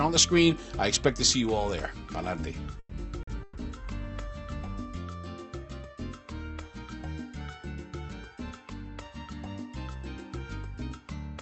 on the screen. I expect to see you all there. Palante.